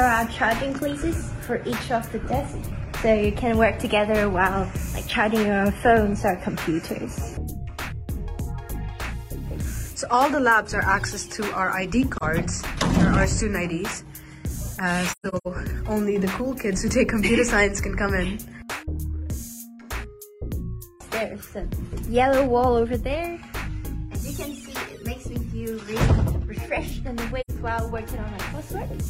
are charging places for each of the desks. So you can work together while like charging your own phones or computers. So all the labs are accessed through our ID cards, or our student IDs, uh, so only the cool kids who take computer science can come in. There's a yellow wall over there. As you can see, it makes me feel really refreshed and awake while working on my coursework.